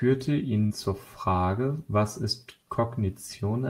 führte ihn zur Frage: Was ist „Kognition“